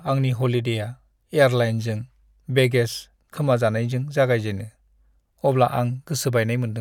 आंनि ह'लिडेआ एयारलाइनजों बेगेज खोमाजानायजों जागायजेनो, अब्ला आं गोसो बायनाय